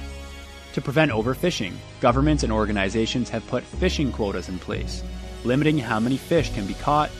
To prevent overfishing, governments and organizations have put fishing quotas in place, limiting how many fish can be caught